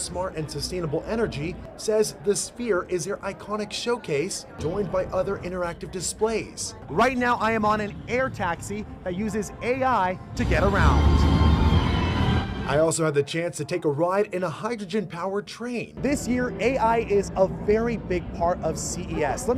smart, and sustainable energy, says the Sphere is their iconic showcase, joined by other interactive displays. Right now, I am on an air taxi that uses AI to get around. I also had the chance to take a ride in a hydrogen-powered train. This year, AI is a very big part of CES. Let